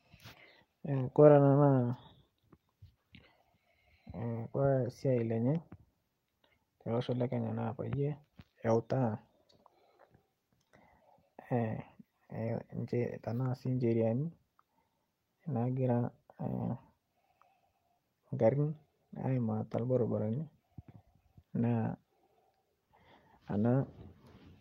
Kore ana naa Kore siai lenye tolosho lekenya naa payie eutaa tanasi nsheriani nagira nkarin aima telbarbarani naa ana